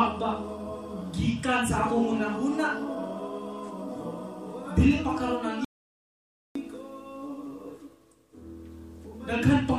baba. Gikan sa akong una-una. Dili pa karon ang Daghan